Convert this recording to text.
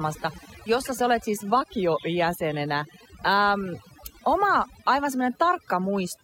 jossa sä olet siis vakiojäsenenä. Öm, oma aivan semmoinen tarkka muisto